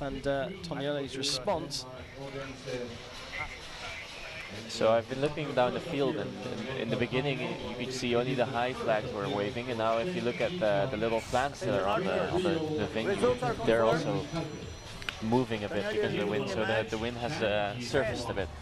and uh, Tonioli's response so I've been looking down the field, and, and, in the beginning you could see only the high flags were waving, and now if you look at the, the little plants that are on the, on the, the venue, they're also moving a bit because of the wind, so that the wind has uh, surfaced a bit.